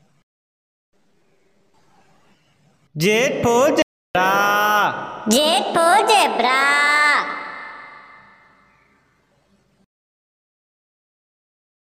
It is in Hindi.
Jet for zebra. Jet for zebra.